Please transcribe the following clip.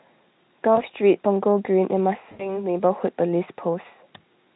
Gul Street Punggol Green and Marsiling Neighbourhood Police Post